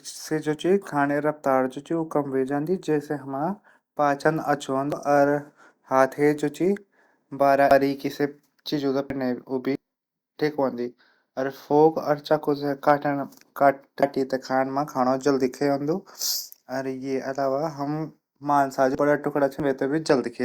से खाणा रप्तार कम वे जांदी। जैसे हमरू पाचन अछू हूंद। और हाथो से चीजों थै पकडना ट्रीक हूंदी। और फल फ्रूट थै काटण मा जल्दी खयेंदू। और ये अलावा मास टुकड़ा छन ऊंथै जल्दी खै